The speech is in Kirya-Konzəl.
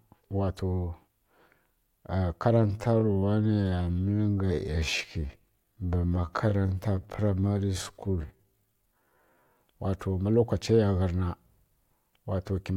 wato karantarwa nai ya mǝlǝ ka ˈyashǝghi mbǝ primary school wato ma lokacǝ ya gha rǝ na wato